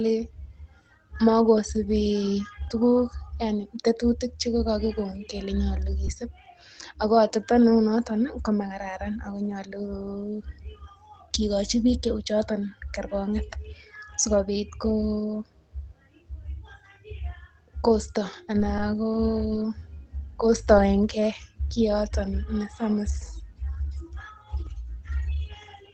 mokosibi tuguk yani tetutik chekakikon kele nyolu kisip ako atepto neunoton oh komakararan ako nyolu kikochi biik cheu choton kerkong'et sikobit kosto ana ko kostoengee kioton nesamis